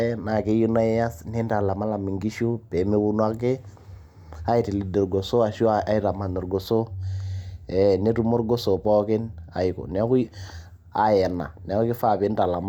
naa keyieu naa iyas nintalamilam inkishu peemeponu ake aitilid irgoso ashu aitaman irgoso ee netumo irgoso pookin aiko, ayena neeku kifaa pintalamilam